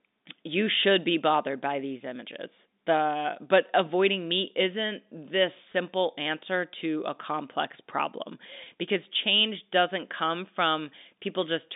you should be bothered by these images the but avoiding meat isn't this simple answer to a complex problem because change doesn't come from people just